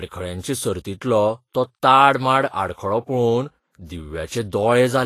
आडखळ्यांचे सर्तींतलो तो ताड माड आडखळो पळोवन दिव्याचे दोळे जाले